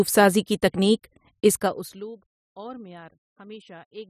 سازی کی تیکنک اس کا اسلوب اور معیار ہمیشہ ایک